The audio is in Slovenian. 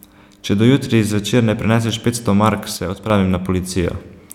Če do jutri zvečer ne prineseš petsto mark, se odpravim na policijo.